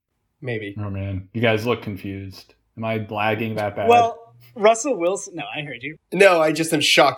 Maybe. Oh man, you guys look confused. Am I lagging that bad? Well, Russell Wilson. No, I heard you. No, I just am shocked